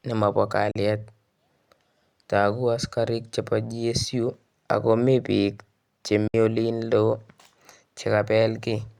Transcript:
nemobo kalyet, tokuu asikarik chebo GSU ak komii biik chemii oliin loo chekabel kii,